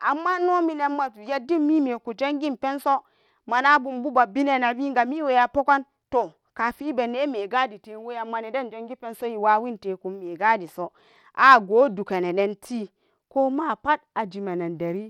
amman inominan mayaddin mimeku jangin penso mana bumbu babina abiga miwe apogan, toh kafin ibe neme gadite weyanma neden jangipenso iwawin tekun megadiso ago dukeenenti komapat ajimenen deri